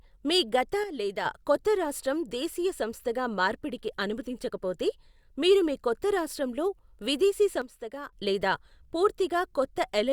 మీ గత లేదా కొత్త రాష్ట్రం దేశీయ సంస్థగా మార్పిడికి అనుమతించకపోతే, మీరు మీ కొత్త రాష్ట్రంలో విదేశీ సంస్థగా లేదా పూర్తిగా కొత్త